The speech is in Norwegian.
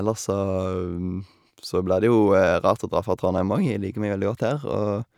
Ellers så så blir det jo rart å dra fra Trondheim òg, jeg liker meg veldig godt her,